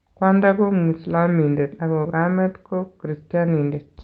Kwanda ko mwislamindet ako kamet ko kristianindet.